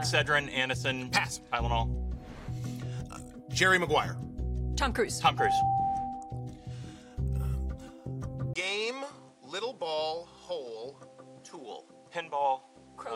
Excedrin, Anacin. Pass. Tylenol. Uh, Jerry Maguire. Tom Cruise. Tom Cruise. Game, little ball, hole, tool, pinball,